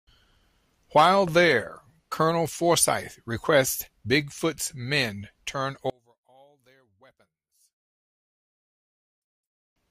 While there, Colonel Forsyth requests Big Foot's men turn over all their weapons.